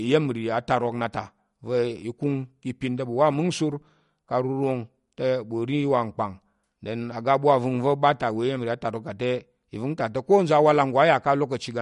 ya̱m nri atarok nna ta va̱ i kung ka̱ ipin t ɓu wa mung nsur ká̱ aruwong te ɓu ri wa ngkpang, then oga ava̱ngva̱ ɓa ta wa iya̱m ri atarok ta te, iva̱ng ta te, ko nza̱ awalang nggo á yà ka̱ alokaci aga